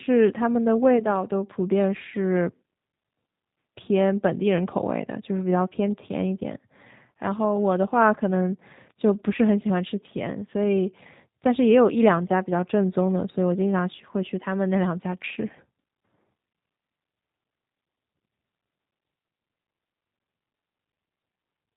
是他们的味道都普遍是偏本地人口味的，就是比较偏甜一点。然后我的话可能就不是很喜欢吃甜，所以，但是也有一两家比较正宗的，所以我经常去会去他们那两家吃。